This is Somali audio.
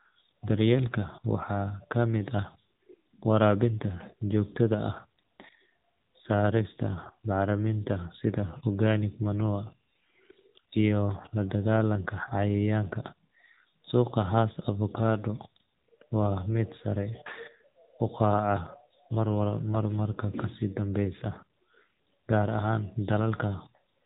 Daryeelka waxaa ka mid ah waraabinta joogtada ah, saarista bacriminta sida organic manure iyo la dagaalanka cayayaanka. Suuqa Hass avocado waa mid sare u kaca marba marka ka dambeysa, gaar ahaan dalalka